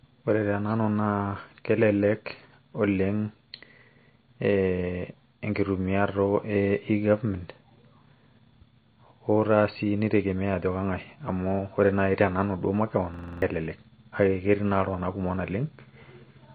ore tenanu naa kelelek oleng' enkitumiato e egovernment ,hoo sii naa kitegemea ajo kengae .amu ore naaji tenanu makewon, kelelek. kake ketii naa iltunganak kumok naleng'